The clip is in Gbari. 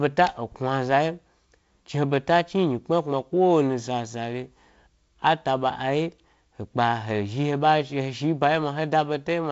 beta e knu aza yen, he bea chni nyi kpma kpna ko wani sasale, a taba a ye he kpa he zhi he ba shi he shi ba ai ma he da ɓeta ɗye ma